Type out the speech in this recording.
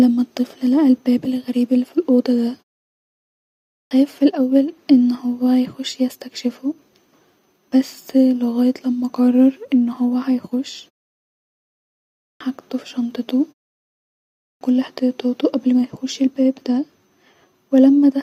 لما الطفل لقي الباب الغريب الي في الاوضه-هو خاف في الاول ان هو يخش يستكشفو-بس-لغايه لما قرر ان هو يخش-جمع حاجاتو في شنتطو-وعمل كل احتطياطاتو قبل ما يخش الباب-دا-ولما